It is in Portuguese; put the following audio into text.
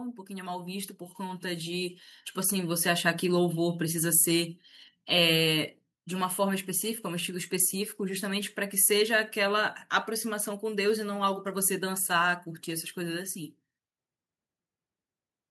um pouquinho mal visto por conta de, tipo assim, você achar que louvor precisa ser é, de uma forma específica, um estilo específico, justamente para que seja aquela aproximação com Deus e não algo para você dançar, curtir essas coisas assim.